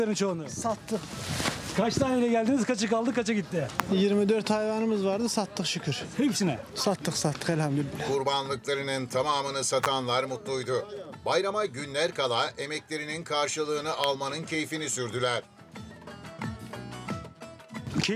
çoğunu. Sattım. Kaç taneyle geldiniz? Kaçı kaldı, kaça gitti? 24 hayvanımız vardı, sattık şükür. Hepsine? Sattık, sattık elhamdülillah. Kurbanlıklarının tamamını satanlar mutluydu. Bayrama günler kala emeklerinin karşılığını almanın keyfini sürdüler.